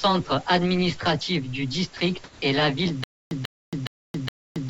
centre administratif du district est la ville